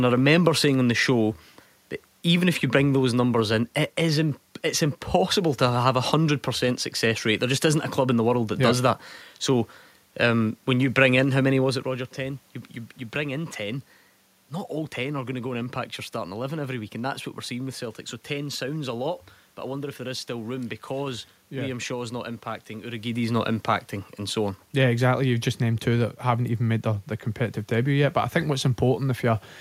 I remember saying on the show even if you bring those numbers in, it is imp- it's impossible to have a hundred percent success rate. There just isn't a club in the world that yeah. does that. So um, when you bring in how many was it, Roger? Ten. You you, you bring in ten. Not all ten are going to go and impact your starting eleven every week, and that's what we're seeing with Celtic. So ten sounds a lot, but I wonder if there is still room because yeah. Liam Shaw's not impacting, Urhoghide's not impacting, and so on. Yeah, exactly. You've just named two that haven't even made the competitive debut yet. But I think what's important if you're